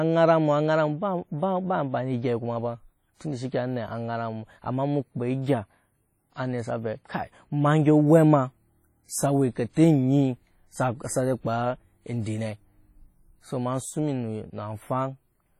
aŋara mi aŋara ba ampani egei kuma ba tund shike anit aŋara mu amma emu kpe egya anit sa ve kai ema gyɛp owɛ ema sa we kete onyii sa ze eje kpaa ende ne so ema suŋ emi na afaŋ